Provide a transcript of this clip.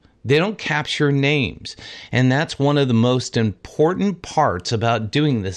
they don't capture names. And that's one of the most important parts about doing this